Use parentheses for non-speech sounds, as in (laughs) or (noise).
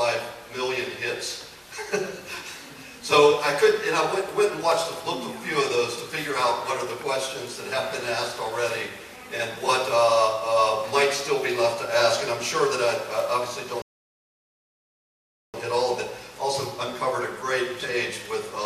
million hits. (laughs) So I could, and I went, went and watched, looked a few of those to figure out what are the questions that have been asked already and what uh, uh, might still be left to ask. And I'm sure that I, obviously don't hit all of it. Also uncovered a great page with